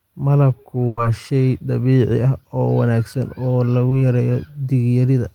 Malabku waa shay dabiici ah oo wanaagsan oo lagu yareeyo dhiig-yarida.